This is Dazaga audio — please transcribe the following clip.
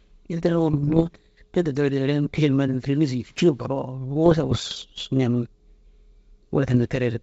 ini tira niŋiroo hinnoo te de deere neere kiši numar ini tira nîsi ncii cî boo wunusu ai bussu ñaŋiŋ. Wurde numa terere